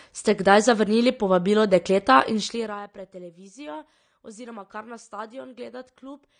Ste kdaj zavrnili povabilo dekleta in šli raje pred televizijo oziroma kar na stadion gledat klub,